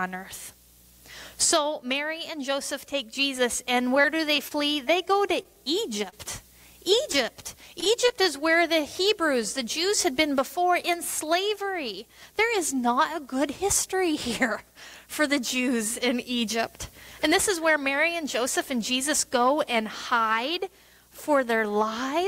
on earth. So Mary and Joseph take Jesus, and where do they flee? They go to Egypt. Egypt. Egypt is where the Hebrews, the Jews, had been before in slavery. There is not a good history here for the Jews in Egypt. And this is where Mary and Joseph and Jesus go and hide for their lives